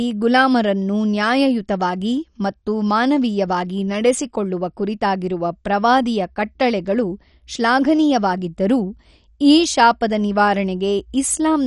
ಗುಲಾಮರನ್ನು ನ್ಯಾಯಯುತವಾಗಿ ಮತ್ತು ಮಾನವೀಯವಾಗಿ ನಡೆಸಿಕೊಳ್ಳುವ ಕುರಿತಾಗಿರುವ ಪ್ರವಾದಿಯ ಕಟ್ಟಳೆಗಳು ಶ್ಲಾಘನೀಯವಾಗಿದ್ದರೂ, ಈ ಶಾಪದ ನಿವಾರಣೆಗೆ ಇಸ್ಲಾಂನಲ್ಲಿ